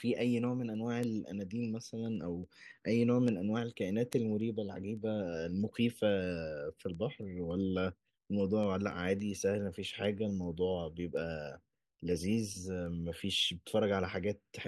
في اي نوع من انواع الاناديل مثلا او اي نوع من انواع الكائنات المريبه العجيبه المخيفه في البحر ولا الموضوع لا عادي سهل مفيش حاجه الموضوع بيبقى لذيذ مفيش بتتفرج على حاجات